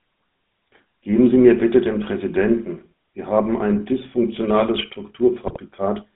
Geben Sie mir bitte den Präsidenten, wir haben ein dysfunktionales Strukturfabrikat